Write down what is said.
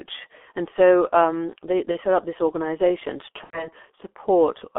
and so um, they they set up this organisation to try support